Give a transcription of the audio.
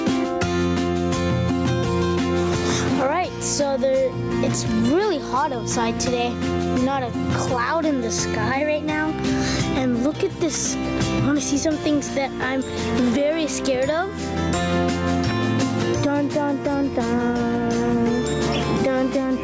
Alright, so there, it's really hot outside today. Not a cloud in the sky right now. And look at this. I want to see some things that I'm very scared of. Dun dun dun dun. Dun dun